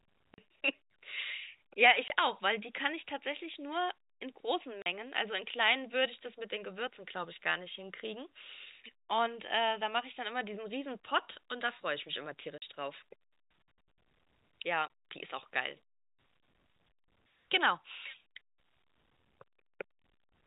Ja, ich auch, weil die kann ich tatsächlich nur in großen Mengen. Also in kleinen würde ich das mit den Gewürzen, glaube ich, gar nicht hinkriegen. Und äh, da mache ich dann immer diesen riesen Pott und da freue ich mich immer tierisch drauf. Ja, die ist auch geil. Genau.